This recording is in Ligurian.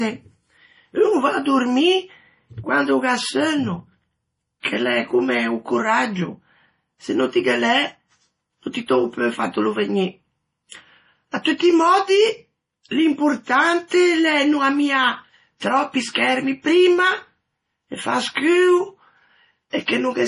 un o va à dormî quande o gh'à seunno, che o l'é comme on coraggio, se no ti ghe l'æ no ti t'ô peu fâtelo vegnî. À tutti i mòddi, l'importante l'é no ammiâ tròppi schermi primma, e fâ scuo, e che no ghe